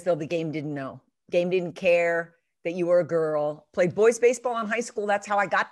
though the game didn't know, game didn't care that you were a girl, played boys baseball in high school. That's how I got